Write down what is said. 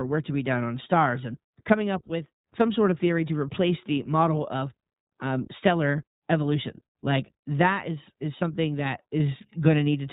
work to be done on stars and coming up with some sort of theory to replace the model of um, stellar evolution. Like that is is something that is going to need to